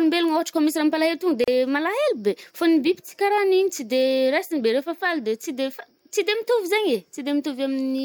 olombelogna ôhatra kô misy raha mampalaelo to de malahelo be. Fô ny biby tsy karaha an’igny, tsy de raisiny be, refa faly de tsy de fa- tsy de mitovy zaigny e, tsy de mitovy amin’ny